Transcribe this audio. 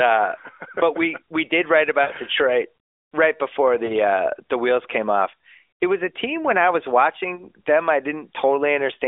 uh, but we we did write about Detroit right before the uh, the wheels came off, it was a team when I was watching them, I didn't totally